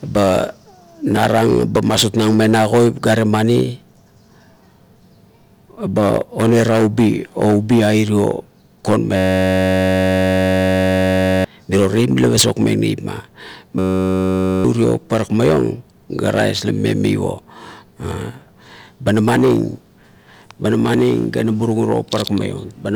Ba narang ba nasutnang me na koip gare mani uba oneraubi o ubi ai irio kon maiang mirio teip mila pasokmeng neip ma urio pasokmeng ga rais ga rais la mame meivo "a"ba namaning ga naburung uro parak maiong ba